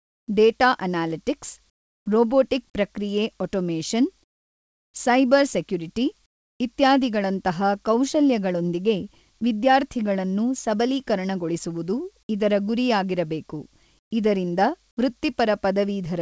data analytics, robotic ಪ್ರಕ್ರಿಯೆ automation, cyber security, ಇತ್ಯಾದಿಗಳಂತಹ ಕೌಶಲ್ಯಗಳೊಂದಿಗೆ ವಿದ್ಯಾರ್ಥಿಗಳನ್ನು ಸಬಲೀಕರಣಗೊಳಿಸುವುದು ಇದರ ಗುರಿಯಾಗಿರಬೇಕು, ಇದರಿಂದ ವೃತ್ತಿಪರ ಪದವೀಧರರು